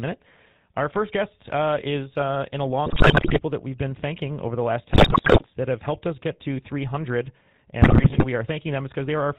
minute. Our first guest uh, is uh, in a long line of people that we've been thanking over the last 10 episodes that have helped us get to 300. And the reason we are thanking them is because they are our